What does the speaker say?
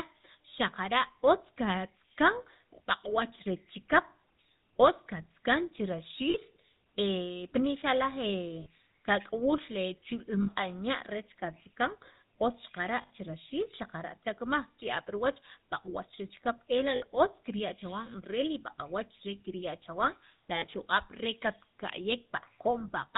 taj xaqara' otz katzakan b'aq'wach re chikap, otz katzakan pi raxilaal pina' xa' laj kak'awuul chu' li maq'anya' reech katzakan otz xaqara' che raxiil xaqara' tzakmaj li b'aq'wach re chikap ela' otz kirya' chawan rel b'aq'awach re kirya' chawan achoq'ab' re katka'yek paqo'm paq'ab'